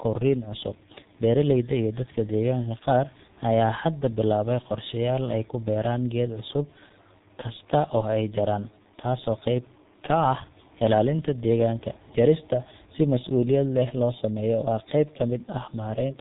korriin cusub. Beeralayda iyo dadka deegaanka qaar ayaa hadda bilaabay qorshayaal ay ku beeraan geed cusub kasta oo ay jaraan, taasoo qeyb ka ah ilaalinta deegaanka. Jarista si mas’uuliyad leh loo sameeyo waa qeyb ka mid ah maaraynta